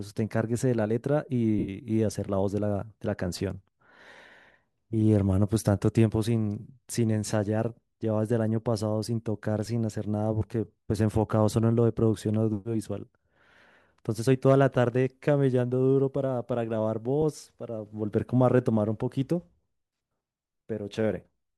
usted encárguese de la letra y, y de hacer la voz de la, de la canción. Y hermano, pues tanto tiempo sin, sin ensayar, llevaba desde el año pasado sin tocar, sin hacer nada, porque pues enfocado solo en lo de producción audiovisual. Entonces hoy toda la tarde camellando duro para, para grabar voz, para volver como a retomar un poquito, pero chévere,